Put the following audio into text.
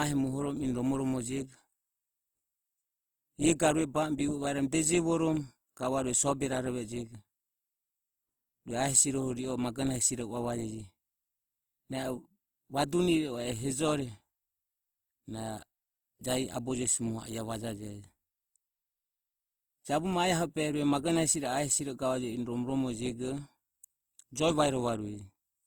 mahe mohoromo eni romoromorejego iae garue bivoromo deje vuoromo gavarue sobe rarovego rue ae hesi ri o magona hesi rino uavarueje e vadunire o e hejore na jahi aboje hesi muoho iae vajajejo. Jabumue ae ah obehe gavaje eni romoromejego. Joe vaerovarueje.